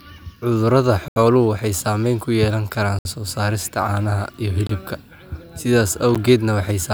Cudurada xooluhu waxay saamayn ku yeelan karaan soo saarista caanaha iyo hilibka, sidaas awgeedna waxay